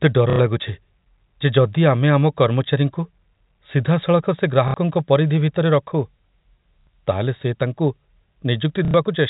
ଡର ଲାଗୁଛି ଯେ ଯଦି ଆମେ ଆମ କର୍ମଚାରୀଙ୍କୁ ସିଧାସଳଖ ସେ ଗ୍ରାହକଙ୍କ ପରିଧି ଭିତରେ ରଖୁ, ତା'ହେଲେ ସେ ତାଙ୍କୁ ନିଯୁକ୍ତି ଦେବାକୁ